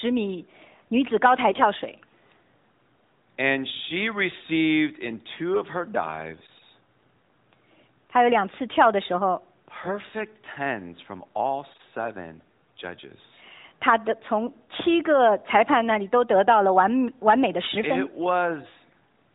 and she received in two of her dives perfect tens from all seven judges. 他的从七个裁判那里都得到了完完美的十分 was